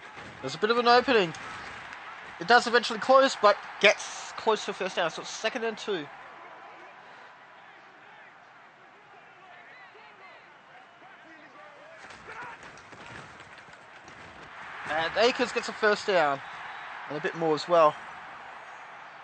There's a bit of an opening. It does eventually close, but gets close to first down, so it's second and two. Akers gets a first down. And a bit more as well.